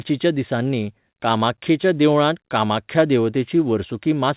दिसांनी, कामाख्येच्या देवळांत कामाख्या देवतेची वर्सुकी मासीक